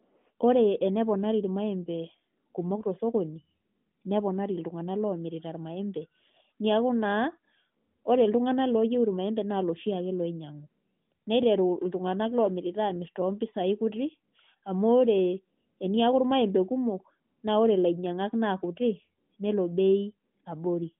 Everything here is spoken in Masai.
Ore ene ponari ilmaembe, tosokoni, neponari iltunganak loomirita ilmaembe, niaku naa ore iltunganak looyieiu ilmaembe naa iloshi ake loinyiangu. niteru iltunganak loomirita ainyiangu too mpisai, teniaku ilmaembe kumok. niaku ilmaembe abori.